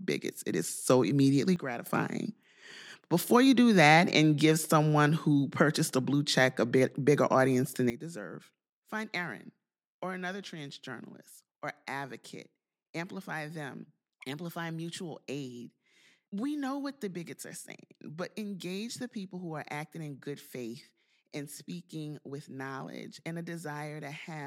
bigots. It is so immediately gratifying. Before you do that and give someone who purchased a blue check a bit bigger audience than they deserve, find Erin or another trans journalist or advocate. Amplify them, amplify mutual aid. We know what the bigots are saying, but engage the people who are acting in good faith and speaking with knowledge and a desire to have